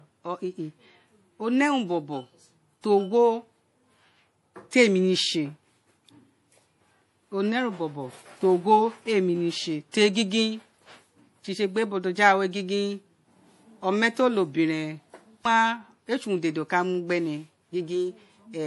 or inin onẹ urun bọbọ ti ogho ti éè mini sé onẹ urun bobo ti ogho éè mini sé téri gingin sisi égbé bojo ghanoe gingin omatie onobiren éè sé urun dédé owun oka mu gbene gin gin